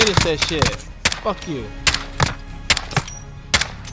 Finish that shit. Fuck you.